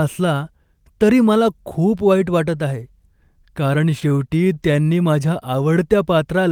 असला तरी मला खूप वाईट वाटत आहे कारण शेवटी त्यांनी माझ्या आवडत्या पात्राला